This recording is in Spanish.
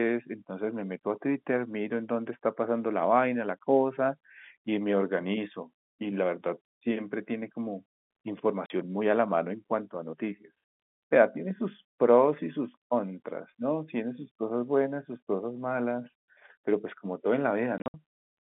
entonces me meto a Twitter, miro en dónde está pasando la vaina, la cosa, y me organizo. Y la verdad, siempre tiene como información muy a la mano en cuanto a noticias. O sea, tiene sus pros y sus contras, ¿no? Tiene sus cosas buenas, sus cosas malas. Pero pues como todo en la vida, ¿no?